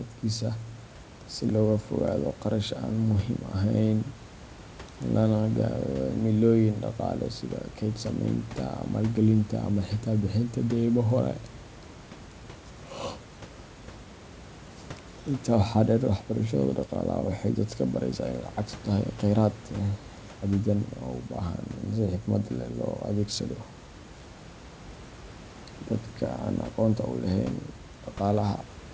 kharashaadkiisa si looga fogaado qarash aan muhiim ahayn, lana gaadho himilooyin dhaqaale sida kayd sameynta, maalgelinta, ama xitaa bixinta deymo hore. Intaa waxaa dheer, waxbarashada dhaqaalaha waxay dadka baraysaa in lacagtu tahay kheyraad xadidan oo u baahan in si xikmad leh loo adeegsado. Dadka aan aqoonta u lahayn dhaqaalaha.